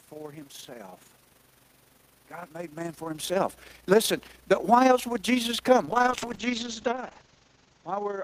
for himself. God made man for himself. Listen, why else would Jesus come? Why else would Jesus die? While we're